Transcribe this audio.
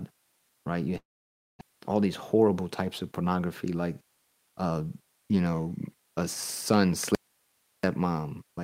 Right? You all these horrible types of pornography like uh you know a son sleeping stepmom, like